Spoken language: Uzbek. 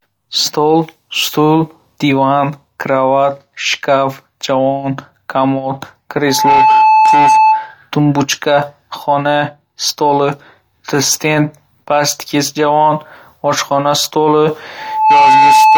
Stol, stul, divan, karavot, shkaf, javon, komod, kreslo, puf, tumbuchka, xona stoli, stend, pastki javon, oshxona stoli, yozgi